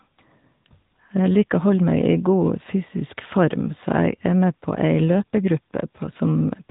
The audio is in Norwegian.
Jeg liker å holde meg i god fysisk form, så jeg er med på ei løpegruppe på som